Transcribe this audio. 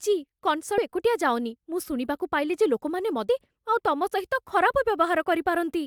କନ୍ସର୍ଟକୁ ଏକୁଟିଆ ଯାଅନି । ମୁଁ ଶୁଣିବାକୁ ପାଇଲି ଯେ ଲୋକମାନେ ମଦ ପିଅନ୍ତି, ଆଉ ତମ ସହିତ ଖରାପ ବ୍ୟବହାର କରିପାରନ୍ତି ।